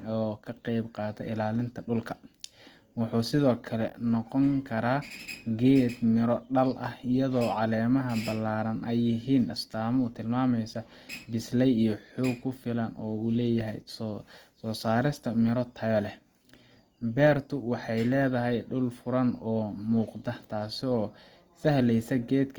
ah oo ka qeyb qaata ilaalinta dhulka. Wuxuu sidoo kale noqon karaa geed miro dhal ah, iyadoo caleemaha ballaadhan ay yihiin astaamo tilmaamaya biseyl iyo xoog ku filan oo uu u leeyahay soo saarista miro tayo leh. Beertu waxay leedahay dhul furan oo muuqda, taasoo u sahlaysa geedka